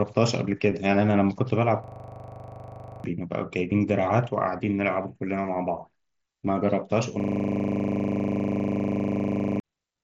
جربتهاش قبل كده يعني أنا لما كنت بلعب جنبي نبقى جايبين دراعات وقاعدين نلعب كلنا مع بعض ما جربتهاش اونلاين